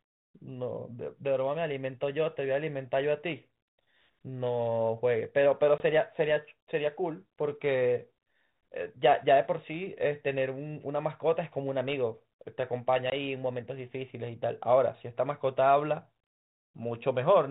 No, de, de broma me alimento yo, te voy a alimentar yo a ti. No juegue. Pero, pero sería, sería, sería cool porque eh, ya, ya de por sí eh, tener un- una mascota es como un amigo. Te acompaña ahí en momentos difíciles y tal. Ahora, si esta mascota habla mucho mejor,